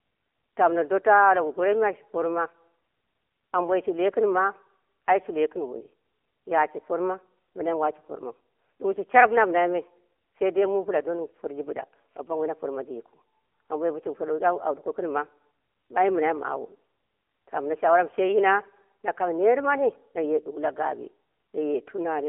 Tamno dota a ɓale goromi ashi porma, amboi shi loi gɨn ma ai shi loi gɨn wuni yaya ashi porma mɨnai washi pormau, ɗuwoshi sharap lamnai me, sai dei muu bɨla don porji bɨɗa aban woi na pormaji yikɨu. Amboi boshi poroshi au ɗukoi gɨnma ɓanje mɨnai mawu, tamno shawara mɨ she yina na kang neet mani naye duk la gaɓi naye tunanai,